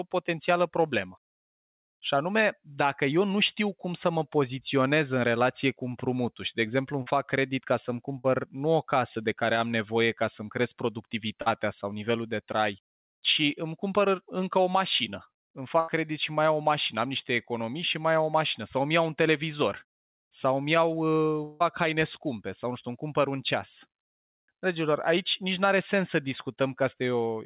potențială problemă. Și anume, dacă eu nu știu cum să mă poziționez în relație cu împrumutul și, de exemplu, îmi fac credit ca să-mi cumpăr nu o casă de care am nevoie ca să-mi cresc productivitatea sau nivelul de trai, ci îmi cumpăr încă o mașină. Îmi fac credit și mai iau o mașină. Am niște economii și mai iau o mașină. Sau îmi iau un televizor. Sau îmi iau, uh, îmi fac haine scumpe. Sau nu știu, îmi cumpăr un ceas. Dragilor, aici nici nu are sens să discutăm că asta e o